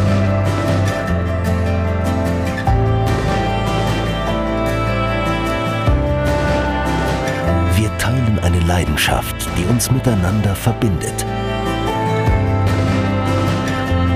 eine Leidenschaft, die uns miteinander verbindet.